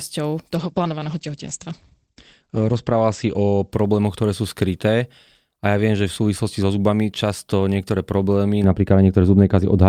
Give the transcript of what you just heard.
súčasťou toho plánovaného tehotenstva. Rozpráva si o problémoch, ktoré sú skryté. A ja viem, že v súvislosti so zubami často niektoré problémy, napríklad niektoré zubné kazy odhalia